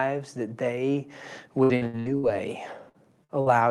lives, that they would, in a new way, allow